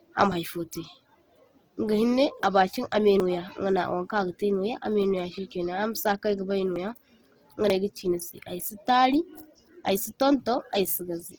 amma haifotai, ingahinnai a bakin amainoya ingano waŋkaŋ agatai noya amai noya shikainaŋ, amsa kaŋ aygabai noya ingano ayga chinisai aysi tari aysi tonton aysi gazi.